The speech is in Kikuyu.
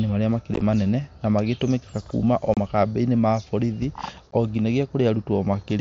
marĩa makĩrĩ manene na magĩgĩtũmĩkaga kuuma o, makambĩ-inĩ ma borithi, nginagia kũrĩa arutwo makĩrĩ,